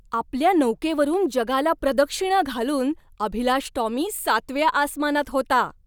आपल्या नौकेवरून जगाला प्रदक्षिणा घालून अभिलाष टॉमी सातव्या आसमानात होता.